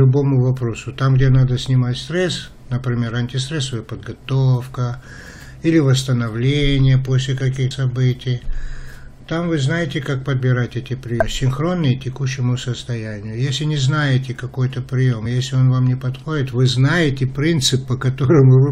любому вопросу. Там, где надо снимать стресс, например, антистрессовая подготовка или восстановление после каких-то событий, там вы знаете, как подбирать эти приемы, синхронные текущему состоянию. Если не знаете какой-то прием, если он вам не подходит, вы знаете принцип, по которому вы